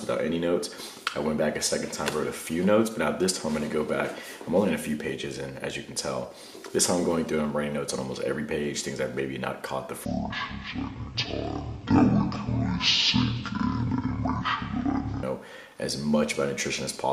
without any notes. I went back a second time, wrote a few notes, but now this time I'm gonna go back. I'm only in a few pages and as you can tell, this time I'm going through and I'm writing notes on almost every page, things I've maybe not caught the first or second time. That way can really sink in and make sure that I know as much about nutrition as possible